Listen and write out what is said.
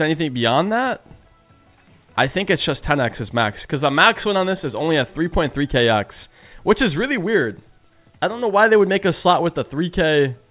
anything beyond that. I think it's just 10x is max because the max one on this is only a 3.3kx, which is really weird. I don't know why they would make a slot with a 3K